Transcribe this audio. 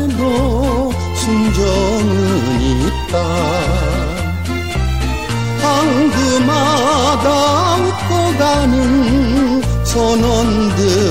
순정은 있다 황금마다 웃고 가는 선원들의